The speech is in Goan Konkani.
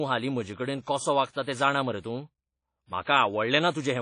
हालीं म्हजेकडेन कसो वागता तें जाणा मरे तूं? म्हाका आवडलेंना तुजें हें